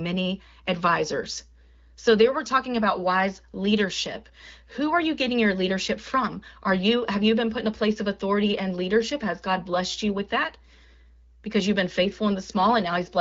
many advisors. So there we're talking about wise leadership. Who are you getting your leadership from? Are you have you been put in a place of authority and leadership? Has God blessed you with that? Because you've been faithful in the small and now he's